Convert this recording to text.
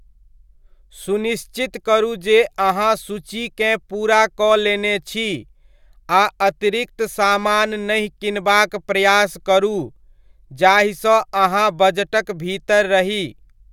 सुनिश्चित करू जे अहाँ सूचीकेँ पूरा कऽ लेने छी, आ अतिरिक्त समान नहि किनबाक प्रयास करू, जाहिसँ अहाँ बजटक भीतर रही।